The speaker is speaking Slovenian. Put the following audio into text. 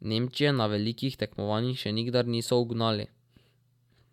Nemčije na velikih tekmovanjih še nikdar niso ugnali.